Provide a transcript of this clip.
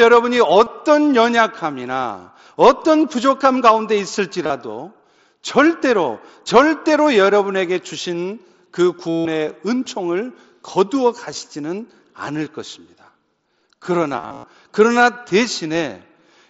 여러분이 어떤 연약함이나 어떤 부족함 가운데 있을지라도 절대로, 절대로 여러분에게 주신 그 구원의 은총을 거두어 가시지는 않을 것입니다. 그러나, 그러나 대신에